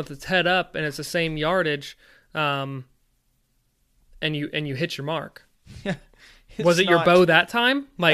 with its head up and it's the same yardage um, and you and you hit your mark yeah It's was it not... your bow that time? Like